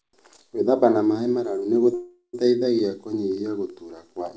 Gwithamba na maĩ mararu nĩgũteithagia kũnyihia gũtura kwa